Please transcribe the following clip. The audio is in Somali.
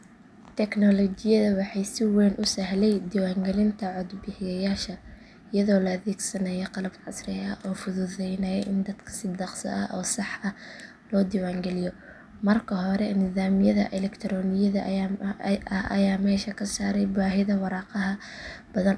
Teknoolajiyadu waxay si weyn u sahlay diiwaangelinta codbixiyeyaasha iyadoo la adeegsanayo qalab casri ah oo fududeynaya in dadka si dhakhso ah oo sax ah loo diiwaangeliyo. Marka hore, nidaamyada elektaroonigga ah ayaa meesha ka saaray baahida waraaqaha badan